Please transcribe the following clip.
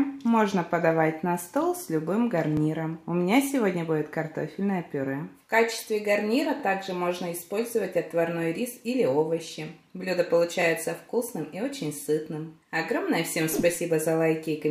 Можно подавать на стол с любым гарниром. У меня сегодня будет картофельное пюре. В качестве гарнира также можно использовать отварной рис или овощи. Блюдо получается вкусным и очень сытным. Огромное всем спасибо за лайки и